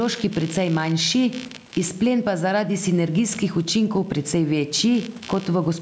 vložki precej manjši, izplen pa zaradi sinergijskih učinkov precej večji, kot v